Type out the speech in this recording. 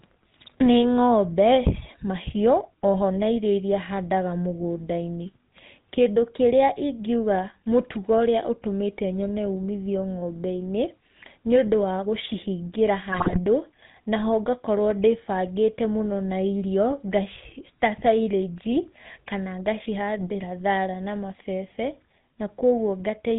, nĩ ngombe mahĩũ oho na irio handaga mũgũnda-inĩ. Kĩndũ kĩrĩa igĩũga mũtũgo ũrĩa ũtũmete nyone ũmĩthĩo ngombe-inĩ, nĩ ũndũ wa gũcihĩngĩra handũ na oho gakorwo ndĩbagĩte mũno na irio ta silage kana gacihandĩra thara na mabebe, na kogwo